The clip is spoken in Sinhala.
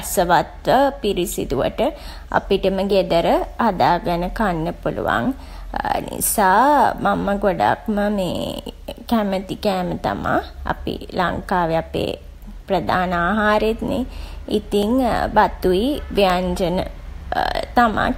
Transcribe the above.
රසවත්ව, පිරිසිදුවට අපිටම ගෙදර හදාගෙන කන්න පුළුවන්. ඒ නිසා මම ගොඩක්ම කැමති කෑම තමා අපේ ලංකාවේ අපේ ප්‍රධාන ආහාරෙත් නේ. ඉතින් බතුයි, ව්‍යාංජන තමා